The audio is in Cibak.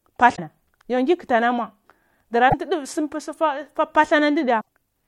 pulu mana yo ngeh ki kuti alamuri dara sumti auvai ala nheh fah paldu diya